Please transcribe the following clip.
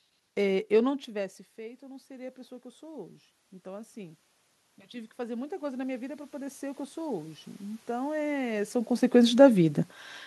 é, eu não tivesse feito, eu não seria a pessoa que eu sou hoje. Então, assim, eu tive que fazer muita coisa na minha vida para poder ser o que eu sou hoje. Então, é, são consequências da vida.